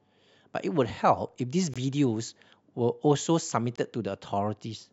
but it would help if these videos were also submitted to the authorities